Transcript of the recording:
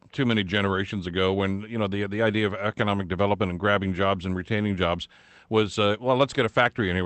too many generations ago, when you know the the idea of economic development and grabbing jobs and retaining jobs was uh, well, let's get a factory in here